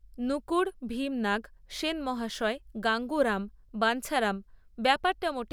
নকূড়, ভীমনাগ, সেনমহাশয়, গাঙ্গুরাম, বাঞ্ছারাম ব্যাপারটা মোটেই